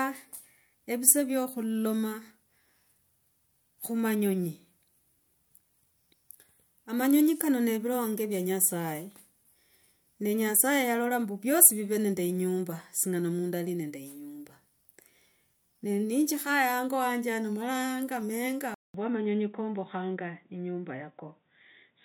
evisaa vya khuloloma, khu manyonyi. A manyo kano ne virange vya nyasaye, ne nyasaye yalola ombu vyosi vive nende inyumba, singana mundu ali nendo inyumba, ne ninjikhale hango wanjo hano malanga menga vwa manyonyi kombakhanga inyumba yako.